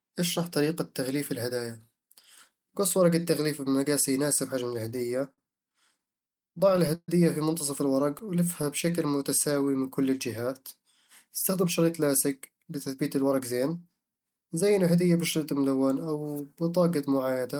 اشرح طريقة تغليف الهدايا. قص ورق التغليف بمقاس يناسب حجم الهدية ضع الهدية في منتصف الورق ولفّها بشكل متساوي من كل الجهات استخدم شريط لاصق لتثبيت الورق زين زَيّن الهديّة بشريط ملون أو بطاقة معايدة